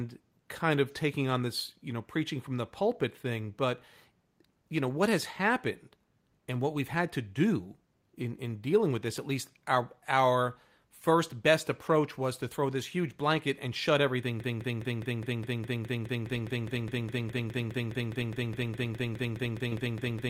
kind of taking on this you know preaching from the pulpit thing. But you know what has happened and what we've had to do in in dealing with this, at least our our first best approach was to throw this huge blanket and shut everything